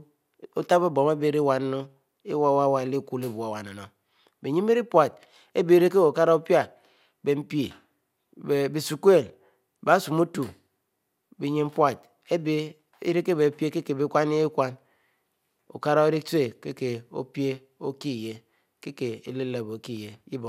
tebo-boaribie beriwune, iwuyuieh bienne bie rie pute bie mpi bie esukule bie isumtu, bienne pute abie rie kikieh bie pie kie bie cun-ich cun kara oriute k pie kie kieh|leleh boo kie